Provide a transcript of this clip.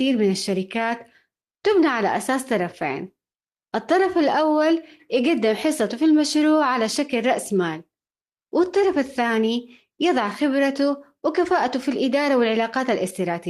من الشركات تبنى على أساس طرفين الطرف الأول يقدم حصته في المشروع على شكل رأس مال والطرف الثاني يضع خبرته وكفاءته في الإدارة والعلاقات الاستراتيجية